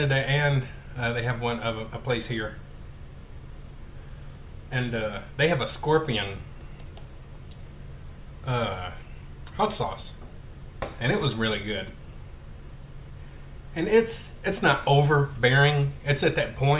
and uh, they have one of a, a place here. And uh, they have a scorpion uh, hot sauce. And it was really good and it's it's not overbearing. It's at that point